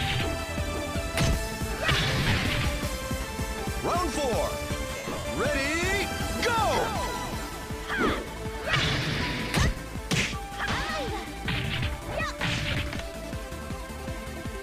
four. Ready?